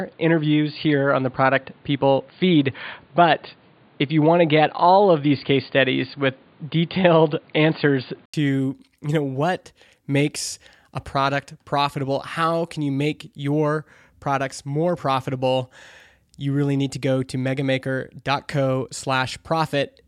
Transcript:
interviews here on the Product People feed, but if you want to get all of these case studies with detailed answers to, you know, what makes a product profitable, how can you make your products more profitable, you really need to go to megamaker.co/profit slash